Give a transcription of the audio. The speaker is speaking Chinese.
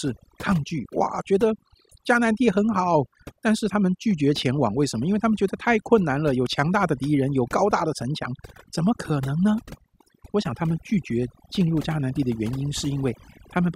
是抗拒，哇，觉得迦南地很好，但是他们拒绝前往，为什么？因为他们觉得太困难了，有强大的敌人，有高大的城墙，怎么可能呢？我想他们拒绝进入迦南地的原因，是因为他们